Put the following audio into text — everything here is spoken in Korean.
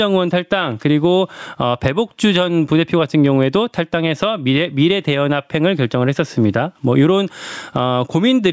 의원 탈당 그리고 어, 배복주 전 부대표 같은 경우에도 탈당해서 미래 미래 대연합행을 결정을 했었습니다. 뭐 이런 어, 고민들이